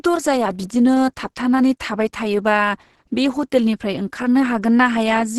दर्जाया बिदिनो थाबथानानै थाबाय थायोबा बे ह'टेलनिफ्राय ओंखारनो हागोन्ना हाया